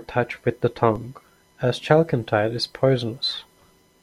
touched with the tongue, as chalcanthite is poisonous.